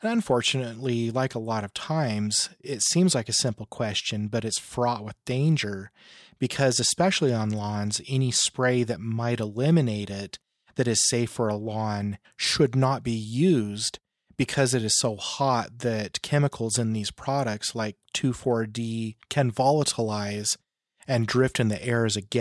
And unfortunately, like a lot of times, it seems like a simple question, but it's fraught with danger because, especially on lawns, any spray that might eliminate it that is safe for a lawn should not be used because it is so hot that chemicals in these products like 2,4-D can volatilize and drift in the air as a